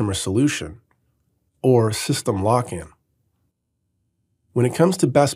solution, or system lock in. When it comes to best